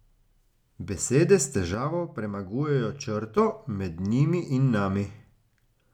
Besede s težavo premagujejo črto med njimi in nami.